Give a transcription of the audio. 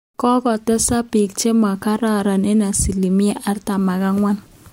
Kokotesak biik chemagareek eng asilimia artam ak angwan